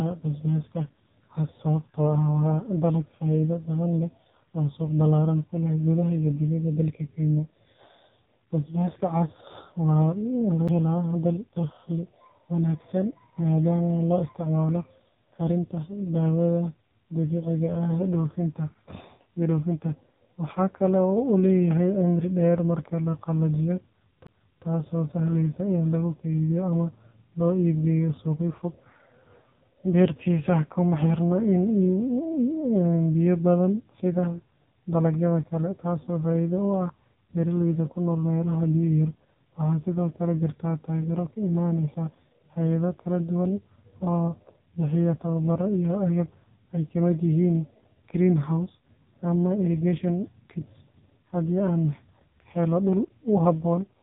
basbaaska cas sababtoo ah waa dalag faa’iido badan leh oo suuq ballaaran ku leh gudaha iyo dibadda dalka Kenya. Basbaaska cas waxaa laga helaa dakhli wanaagsan maadaama loo isticmaalo karinta, daawada dabiiciga ah iyo dhoofinta. Waxa kale oo uu leeyahay cimri dheer marka la qalajiyo, taasoo sahlaysa in lagu keydiyo ama loo iibgeeyo suuqyo fog. Beertiisa kuma xirna biyo badan sida dalagyada kale, taasoo faa’iido u ah beeralayda ku nool meelaha biyo yar. Waxaa sidoo kale jirta taageero ka imanaysa hay’ado kala duwan oo bixiya tababarro iyo agab ay ka mid yihiin greenhouses ama irrigation kits. Haddii aan helo dhul